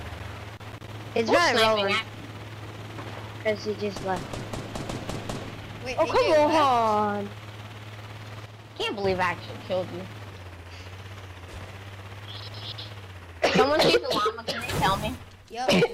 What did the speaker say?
It's probably Roland. Because he just left. Oh, Wait, oh, come on. Left? can't believe I actually killed you. Someone sees a llama, can they tell me? Yep,